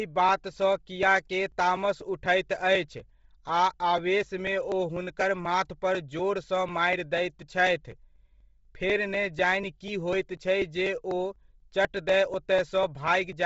बात सऽ कीया के तामस उठैत अछि आ आवेशमे ओ हुनकर माथपर जोर सँ मारि दैत छथि, फेर ने जानि कि होइत छै जे ओ चट दए ओतय सऽ भागि